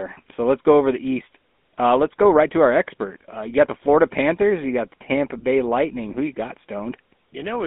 So let's go over the East. Uh, let's go right to our expert. Uh, you got the Florida Panthers. You got the Tampa Bay Lightning. Who you got, Stoned? You know